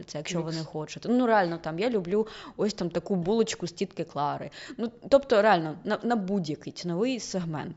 якщо ви не хочете. Ну реально там я люблю ось там таку булочку з тітки Клари. Ну тобто, реально на, на будь-який ціновий сегмент.